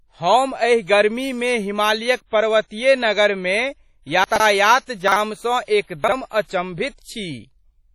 हम एहि गर्मीमे हिमालयक पर्वतीय नगरमे यातायात जामसँ एकदम अचम्भित छी!